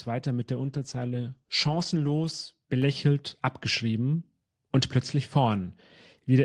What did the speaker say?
weiter mit der Unterzeile chancenlos, belächelt, abgeschrieben und plötzlich vorn, wie der